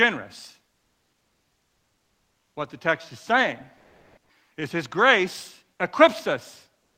generous. What the text is saying is His grace equips us